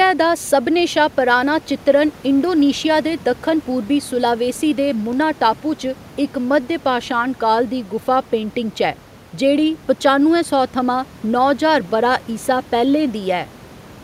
दा सभनें शा पराना चित्तरन इंडोनेशिया दे दक्खन पूरबी सुलावेसी दे मुना टापू च इक मध्यपाशाण काल दी गुफा पेंटिंग च ऐ, जेह्‌‌ड़ी पचानुए सौ थमां नौ ज्हार ब'रा ईसा पैह्‌लें दी ऐ।